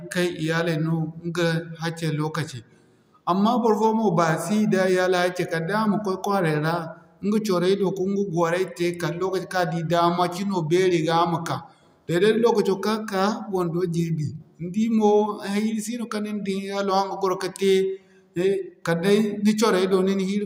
kay iyalai no ka hacci lokaci. Amma barfoyaŋ mo baasi da iyali hacci kala day a ma koy kwaaray ra ɲga coray do ka ɲga gwaray te kala lokaci ka di daama cino beeri ga a ma ka. Day'day da lokaco kaŋ a ka, wando jirbi. Ni di mo, hiira sino kaŋ nin da ni iyalo, araŋ ga gwaro kate kala day ni coray do nin hira